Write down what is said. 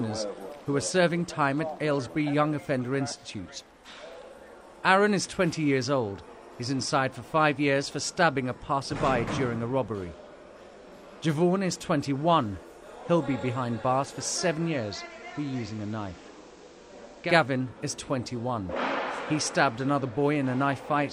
who are serving time at Aylesbury Young Offender Institute. Aaron is 20 years old. He's inside for five years for stabbing a passerby during a robbery. Javon is 21. He'll be behind bars for seven years be using a knife. Gavin is 21. He stabbed another boy in a knife fight